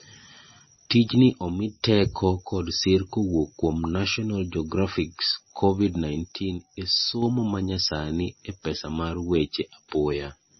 Tij ni omii teko kod sir kowuok kuom National Geographic 's COVID-19 esomo manyasani epesa mar weche apoya .